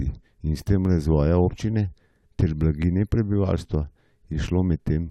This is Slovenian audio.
in s tem razvoja občine ter blaginje prebivalstva je šlo medtem